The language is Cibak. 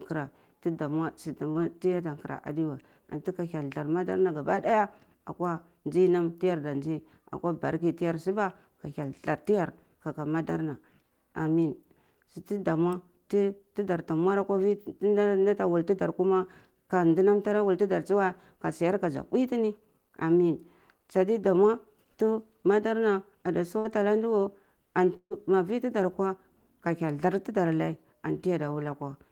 kara ti nar damwa ti suti damu ti yata kara adewa antu ka hyel thar madarna gabadiya akwa nzi nam ti yar da nzi ni akwa baraki tiyar suba ani ka hyel thar tiyar aka madana amen su ti damwa ti dar ta ta muri ti nda ta ta wul tidar kuma ka ndnam ata wul tidar kuma ka ndanam tara wul tidar tsuwe ka siyar ka za mbwi tini amen sadi damwa ti madarna ada suwan wa o anti ma vitidara kwa ka hyel thar tidar a nai ani su tiyada wula kwa.